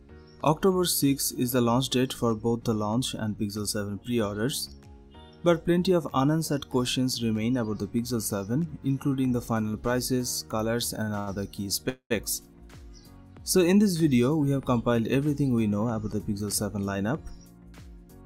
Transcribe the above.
October 6 is the launch date for both the launch and Pixel 7 pre-orders, but plenty of unanswered questions remain about the Pixel 7, including the final prices, colors and other key specs. So in this video, we have compiled everything we know about the Pixel 7 lineup